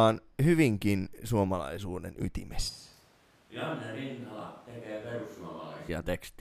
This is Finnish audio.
hyvinkin suomalaisuuden ytimessä. Janne Rintala tekee perussuomalaisia tekstejä.